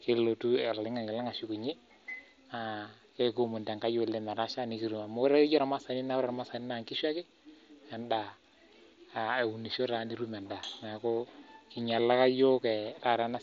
kelotu eloing'ang'e ashukunye, naa ekiomonito enkai oleng metasha amu ijo ore ilmaasai naa enkishu ake endaa, aa eunisho taa nitum endaa naaku einyalaka yook taata ena